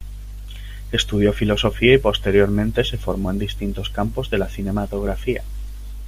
Estudió Filosofía y posteriormente se formó en distintos campos de la cinematografía.